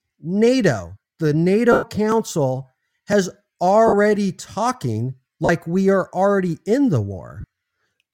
NATO, the NATO Council, has already talking like we are already in the war.